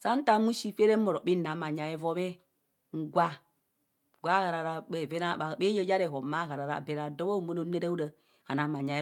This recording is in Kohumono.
san taan bhushi fere mbono bhinang bhanyi aevubee ngwa, gwa harara bhayayaa rehon bha aharara bat odoo bha humono ora onaa bhanyi aero